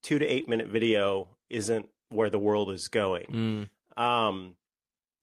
two to eight minute video isn't where the world is going. Mm. Um,